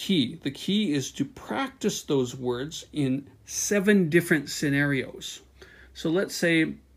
key. The key is to practice those words in seven different scenarios. So let's say